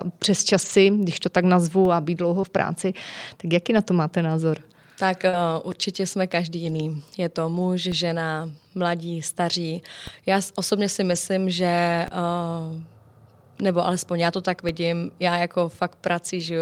přes časy, když to tak nazvu, a být dlouho v práci. Tak jaký na to máte názor? Tak eh, určitě jsme každý jiný. Je to muž, žena, mladí, staří. Já osobně si myslím, že eh, nebo alespoň já to tak vidím, já jako fakt práci žiju, já tu